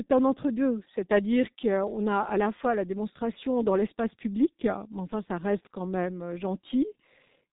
un entre-deux, c'est-à-dire qu'on a à la fois la démonstration dans l'espace public, mais enfin ça reste quand même euh, gentil,